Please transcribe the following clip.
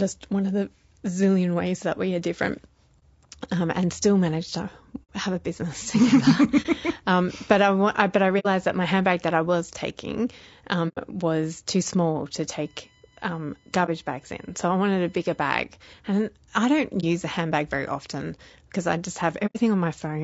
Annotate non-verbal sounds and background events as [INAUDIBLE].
just one of the zillion ways that we are different um, and still managed to have a business [LAUGHS] together. um, but I, I, but I realized that my handbag that I was taking um, was too small to take um, garbage bags in. So I wanted a bigger bag. And I don't use a handbag very often because I just have everything on my phone.